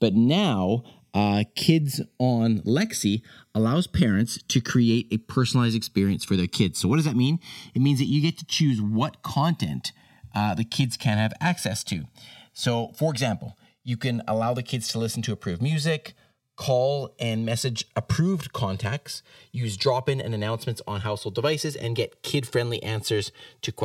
but now uh, Kids on Alexa allows parents to create a personalized experience for their kids. So, what does that mean? It means that you get to choose what content uh, the kids can have access to. So, for example, you can allow the kids to listen to approved music, call and message approved contacts, use drop in and announcements on household devices, and get kid friendly answers to